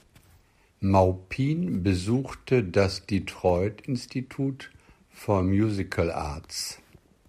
Maupin besuchte das Detroit Institute for Musical Arts.